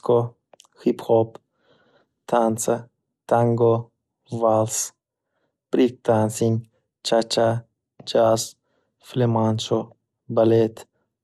Disko, hip-hop, tansa, tango, vals, brik dansing, chacha, jaz, flemansho, ballet,